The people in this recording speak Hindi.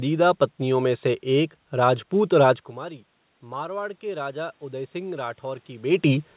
पसंदीदा पत्नियों में से एक राजपूत राजकुमारी, मारवाड़ के राजा उदय सिंह राठौर की बेटी,